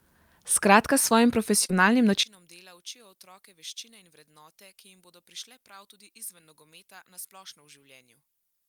Skratka s svojim profesionalnim načinom dela učijo otroke veščine in vrednote, ki jim bodo prišle prav tudi izven nogometa, na splošno v življenju.